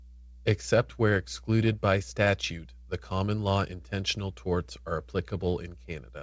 Except where excluded by statute, the common law intentional torts are applicable in Canada.